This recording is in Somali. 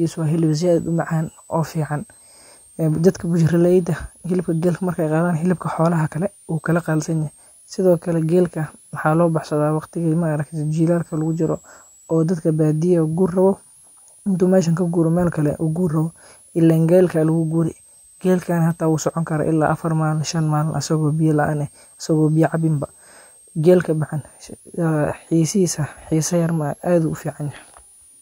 waa hilib saaid umacaan oo fiican ee dadka burshaleeda hilibka geela markee qalan hilibka xoolaha kale wuu kala qalaalisanyahay sido kale geelka waxaa loo baxsadaa waqtiga ma arakte jilaalka jiro oo dadka baadiyaha guuri rabo inta meesha ka guuro meel kale uguuri rabo ileen geelka lagu guuri geelka xata wuu socon karaa ilaa afar maalin shan maalin asagoo biyo la aan eh asagoo biya cabinba geelka macan ee xiisihiisa xiisa yar ma ahan aadu ufiicanyahay.